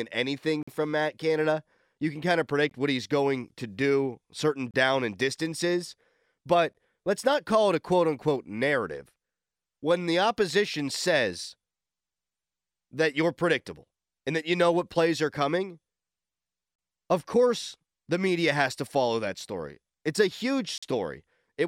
than anything from Matt Canada. You can kind of predict what he's going to do, certain down and distances, but let's not call it a quote unquote narrative. When the opposition says that you're predictable and that you know what plays are coming, of course the media has to follow that story. It's a huge story. It